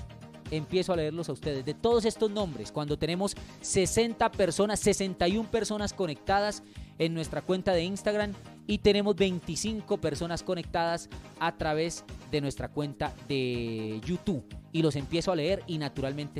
empiezo a leerlos a ustedes. De todos estos nombres, cuando tenemos 60 personas, 61 personas conectadas en nuestra cuenta de Instagram y tenemos 25 personas conectadas a través de nuestra cuenta de YouTube. Y los empiezo a leer y naturalmente